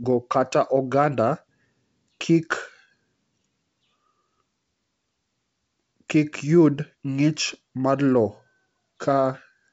go kata oganda kik yud ng'ich mar lo ka